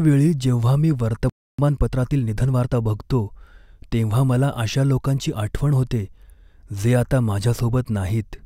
वेळी जेव्हा मी वर्तमानपत्रातील निधनवार्ता बघतो तेव्हा मला अशा लोकांची आठवण होते, जे आता माझ्यासोबत नाहीत.